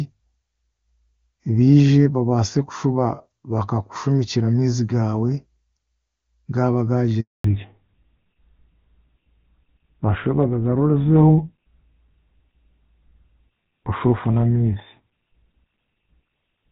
baije babaase kushuba bakakushumikira amaizi gaawe gaaba gaagyenzire. Bashube bagagaruzeho, oshube ofune amaizi.